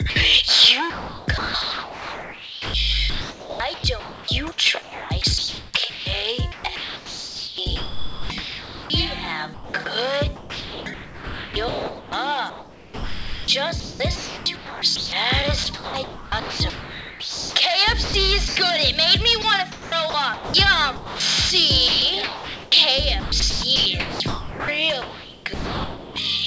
You look hungry. Why don't you try some KFC? We have good chicken you'll love. Just listen to our satisfied customers. KFC is good. It made me want to throw up. Yum. See? KFC is really good.